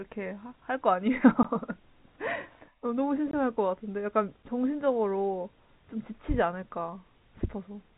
이렇게 할 거 아니에요? 어, 너무 심심할 것 같은데 약간 정신적으로 좀 지치지 않을까 싶어서.